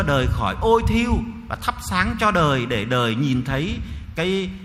đời khỏi ôi thiêu và thắp sáng cho đời để đời nhìn thấy cái